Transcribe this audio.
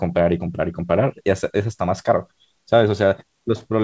comprar y comprar y comprar y hasta, es hasta más caro, ¿sabes? O sea, los problemas